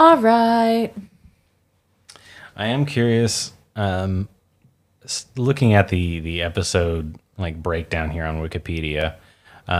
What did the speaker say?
All right. I am curious. Um, looking at the the episode like breakdown here on Wikipedia,